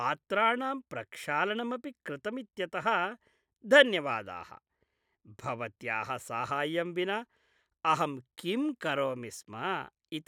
पात्राणां प्रक्षालनमपि कृतमित्यतः धन्यवादाः। भवत्याः साहाय्यं विना अहं किं करोमि स्म